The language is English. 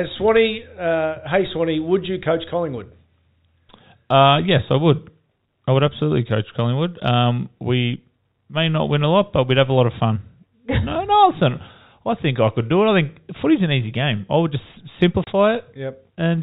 Swanee, uh, hey Swanee, would you coach Collingwood? Uh, yes, I would. I would absolutely coach Collingwood. Um, we may not win a lot, but we'd have a lot of fun no, Nelson. I think I could do it. I think footy's an easy game. I would just simplify it. Yep. And